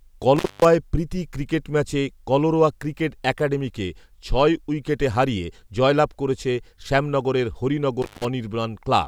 কলারোয়ায় প্রীতি ক্রিকেট ম্যাচে কলারোয়া ক্রিকেট একাডেমিকে ছয় উইকেট হারিয়ে জয়লাভ করেছে শ্যামনগরের হরিনগর অনির্বাণ ক্লাব৷